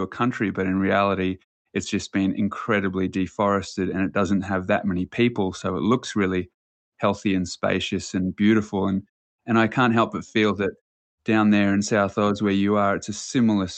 country. But in reality, it's just been incredibly deforested and it doesn't have that many people. So it looks really healthy and spacious and beautiful. And, and I can't help but feel that down there in South Oz where you are, it's a similar